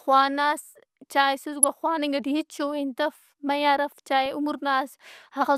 خواناس، چائسس گڑا خواننگ ئٹی ہچو انت اف، میار اف۔ چائہہ عمر ناس، اخسو